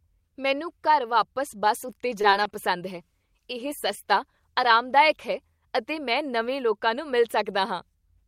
ਮੈਨੂੰ ਘਰ ਵਾਪਸ ਬਸ ਉੱਤੇ ਜਾਣਾ ਪਸੰਦ ਹੈ। ਇਹ ਸਸਤਾ, ਆਰਾਮਦਾਇਕ ਹੈ ਅਤੇ ਮੈਂ ਨਵੇਂ ਲੋਕਾਂ ਨੂੰ ਮਿਲ ਸਕਦਾ ਹਾਂ।